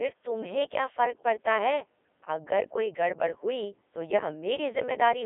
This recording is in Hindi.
तुम्हें क्या फर्क पड़ता है? अगर कोई गड़बड़ हुई तो यह मेरी ज़िम्मेदारी